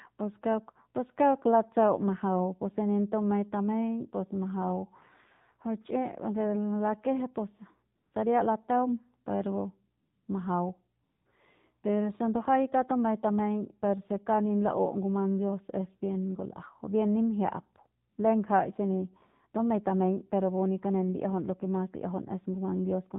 Pus kauk pus kauk latsau majau se nip tumei tameiñ pus majau jui ch'e de lakeje pus saria lataung pero majau per si ndujuai kauk tumei tameiñ per si kauk ni lau ngumang dios es bien ngul'ajau bien nim'jia'ap lem ngjai si ni tumei tameiñ per rapu ni kanen li'iajaun lo ke mas li'iajaun es ngumang dios